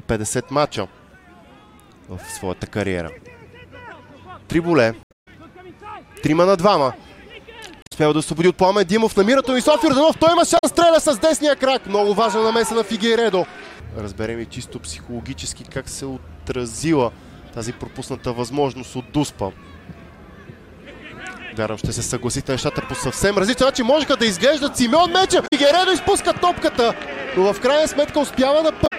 50 мача в своята кариера. Три боле. Трима на двама. успява да освободи от Пламен Димов. Намира той и Софи Йорданов. Той има шанс за стреля с десния крак. Много важна намеса на Фигейредо. Разберем и чисто психологически как се отразила тази пропусната възможност от Дуспа. Вярвам, ще се съгласите нещата по съвсем различен начин. Можеха да изглеждат Симеон Мечев. Фигередо изпуска топката, но в крайна сметка успява да